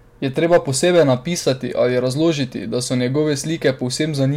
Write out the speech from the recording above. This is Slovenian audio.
Je treba posebej napisati ali razložiti, da so njegove slike povsem